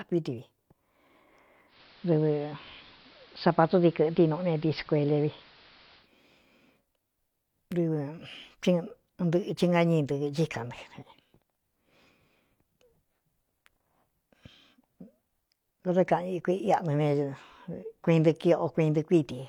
lavi di vi dɨvɨ sapā tú di kɨ̄ꞌɨtɨ nuꞌu neti skuele vi dɨvɨ tíɨ ntɨꞌɨchi ngáñii nɨꞌ chíka ntɨ ko dá kaꞌn ikui iꞌnɨ ne kuiꞌindɨ kiꞌꞌo kuiꞌndɨɨ kuíiti